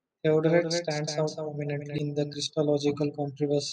Theodoret stands out prominently in the christological controversies